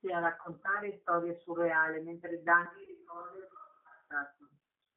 a raccontare storie surreali, mentre Danny ricorda il proprio passato.